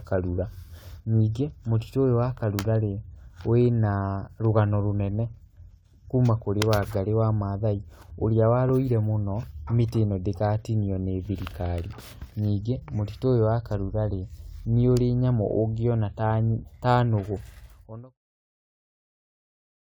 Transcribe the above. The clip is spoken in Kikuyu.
karura, ningĩ mũtitũ ũyũ wa karura rĩ, wĩna rũgano rũnene kuma kũrĩ Wangarĩ Wa Mathai ũria warũire mũno mĩtĩ ĩno ndĩgatinio nĩ thirikari. Ningĩ mũtitũ ũyũ wa karura rĩ, nĩ ũrĩ nyamũ ũngĩona ta nũgũ, onokorwo ndũrĩ nyamũ nyingĩ rĩ,